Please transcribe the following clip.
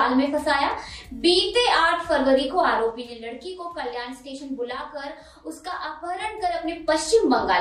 चाल में फंसाया बीते 8 फरवरी को आरोपी ने लड़की को कल्याण स्टेशन बुलाकर उसका अपहरण कर अपने पश्चिम बंगाल